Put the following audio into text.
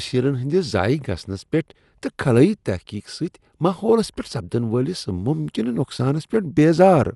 وسیلن ہندس ضایع گژھنس پیٹھ تہٕ خلٲیی تحقیق سۭتۍ ماحولس پیٹھ سپدن والس ممکنہٕ نقصانس پیٹھ بیزار۔